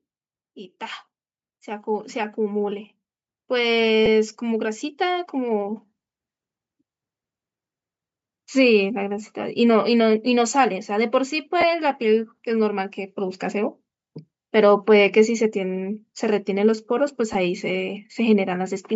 y ta, se, acu- se acumule. Pues como grasita, como... Sí, la grasita. Y no, y no, y no sale. O sea, de por sí pues la piel es normal que produzca sebo. Pero puede que si se tienen, se retienen los poros, pues ahí se, se generan las